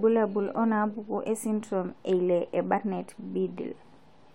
irbulabul onaapuku esindirom eile eBardet Biedl?